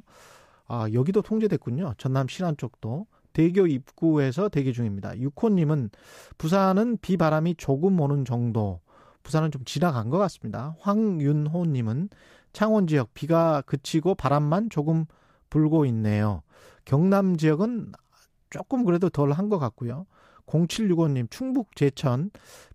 아, 여기도 통제됐군요. 전남 신안 쪽도 대교 입구에서 대기 중입니다. 유코님은 부산은 비 바람이 조금 오는 정도. 부산은 좀 지나간 것 같습니다. 황윤호님은 창원 지역 비가 그치고 바람만 조금 불고 있네요. 경남 지역은 조금 그래도 덜 한 것 같고요. 0765님, 충북 제천,